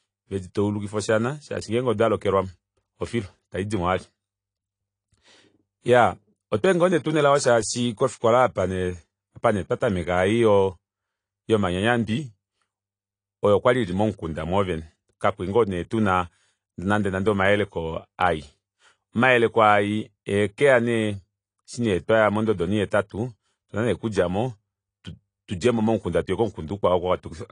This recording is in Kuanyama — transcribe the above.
Vetu taulukife oshana shaashi ngenge ondalokelwamo ofilu itadidimo vali iyaa otwalingoo nee tuna elao shaashi pofikola apa twatamekela eiyi yomanyanyandi oyo okwali ili momukunda mwoovene kakwali ngoo nee tuna nande nande omayeleko mayi omayeleko mayi okwekeya nee eshi nee twaya mondodo oni hetatu otuna nee okudjamo momukudna tuye komukunda ukwao oko